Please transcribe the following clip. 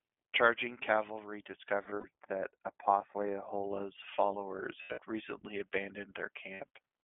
Charging cavalry discovered that Opothleyahola's followers had recently abandoned their camp.